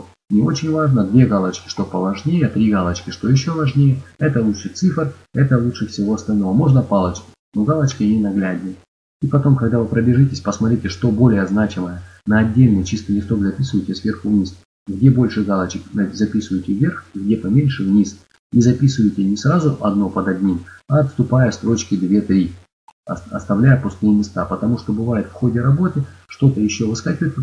не очень важно, две галочки, что поважнее, три галочки, что еще важнее. Это лучше цифр, это лучше всего остального. Можно палочку, но галочки и нагляднее. И потом, когда вы пробежитесь, посмотрите, что более значимое. На отдельный чистый листок записывайте сверху вниз. Где больше галочек записывайте вверх, где поменьше вниз. И записывайте не сразу одно под одним, а отступая строчки 2-3, оставляя пустые места. Потому что бывает в ходе работы что-то еще выскакивает